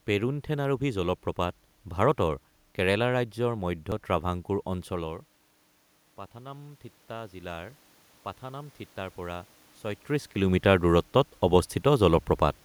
পেৰুন্থেনাৰুভি জলপ্ৰপাত ভাৰতৰ কেৰেলা ৰাজ্যৰ মধ্য ট্ৰাভানকোৰ অঞ্চলৰ পাথানামথিট্টা জিলাৰ পাথানামথিট্টাৰ পৰা ৩৬ কিলোমিটাৰ দূৰত্বত অৱস্থিত জলপ্ৰপাত।